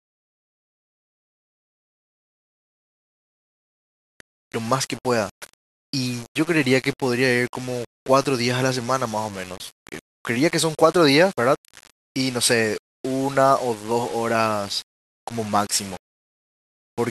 lo más que pueda. Y yo creería que podría ir como cuatro días a la semana más o menos. Eh, Creería que son cuatro días, ¿verdad? Y no sé, una o dos horas como máximo.